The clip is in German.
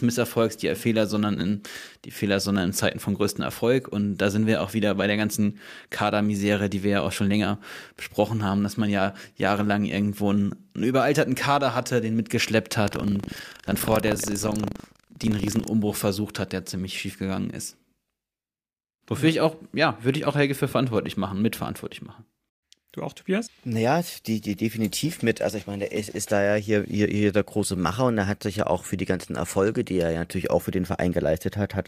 Misserfolgs die Fehler, sondern in die Fehler, sondern in Zeiten von größten Erfolg. Und da sind wir auch wieder bei der ganzen Kadermisere, die wir ja auch schon länger besprochen haben, dass man ja jahrelang irgendwo einen, einen überalterten Kader hatte, den mitgeschleppt hat und dann vor der Saison den Riesenumbruch versucht hat, der ziemlich schief gegangen ist. Wofür ich auch, ja, würde ich auch Helge für verantwortlich machen, mitverantwortlich machen. Du auch, Tobias? Naja, die, die definitiv mit. Also ich meine, er ist, ist da ja hier, hier, hier der große Macher und er hat sich ja auch für die ganzen Erfolge, die er ja natürlich auch für den Verein geleistet hat, hat